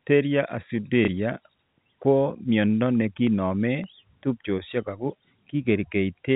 aciduria ko miondo nekinomen tubchosiek ako kikerkeite